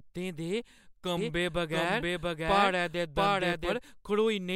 ल'त्तें दे कंबे बगैर प्हाड़ै दे दंदे पर खड़ोई